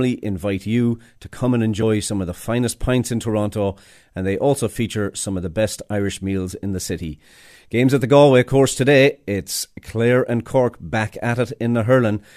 invite you to come and enjoy some of the finest pints in Toronto, and they also feature some of the best Irish meals in the city. Games at the Galway course today. It's Clare and Cork back at it in the hurling,